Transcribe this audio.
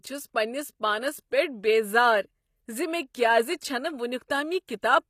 چھس پننس پانس پیٹھ بیزار ز مےٚ کیازِ چھےٚ نہٕ ونیکتام یہ کتاب